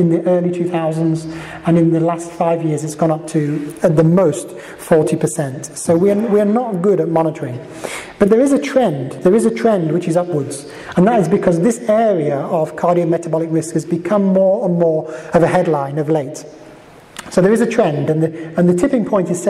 in the early 2000s, and in the last five years it's gone up to, at the most, 40%. So we're, we're not good at monitoring. But there is a trend, there is a trend which is upwards, and that is because this area of cardiometabolic risk has become more and more of a headline of late. So there is a trend, and the, and the tipping point is